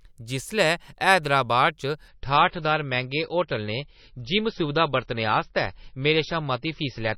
जिसलै हैदराबाद च ठाठदार मैंह्‌गे होटलै ने जिम सुविधां बरतने आस्तै मेरे शा मती फीस